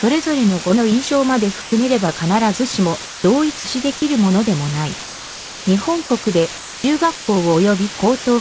それぞれの語の印象まで含めれば必ずしも同一視できるものでもない。日本国で中学校及び高等